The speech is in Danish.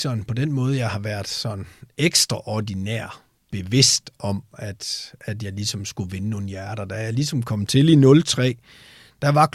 sådan, på den måde, jeg har været sådan ekstraordinær bevidst om, at, at jeg ligesom skulle vinde nogle hjerter. Da jeg ligesom kom til i 03, der var